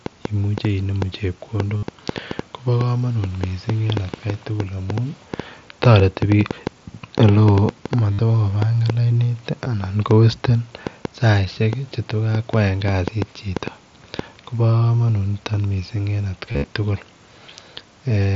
koba kamanut missing en at Kai tuguul amuun taretii biik ole wooh mat ivako pangan lainit iianan ko western che though kakwaen kaziit chitoo koba kamanut nitoon missing en at Kai